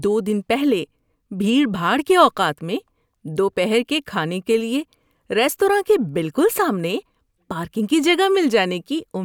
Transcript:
دو دن پہلے بھیڑ بھاڑ کے اوقات میں دوپہر کے کھانے کے لیے ریستوراں کے بالکل سامنے پارکنگ کی جگہ مل جانے کی